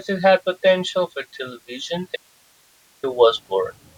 it had potential for television was born.